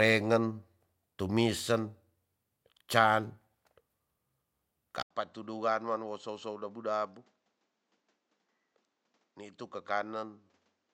borengan, tumisen, can, kapa tudu wanwan wo soso dabu dabu nitu kekanen